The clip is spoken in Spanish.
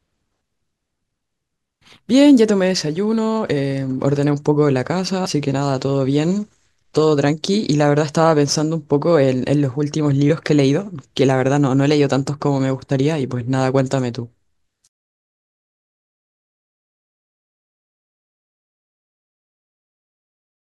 Bien, ya tomé desayuno, eh, ordené un poco de la casa, así que nada, todo bien, todo tranqui. Y la verdad estaba pensando un poco en, en los últimos libros que he leído, que la verdad no, no he leído tantos como me gustaría y pues nada, cuéntame tú.